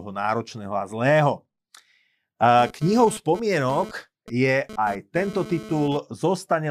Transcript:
toho náročného a zlého. Knihou spomienok je aj tento titul Zostane